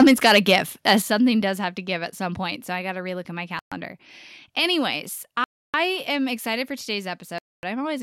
something's got to give. Uh, something does have to give at some point. So I got to relook at my calendar. Anyways, I am excited for today's episode. I'm always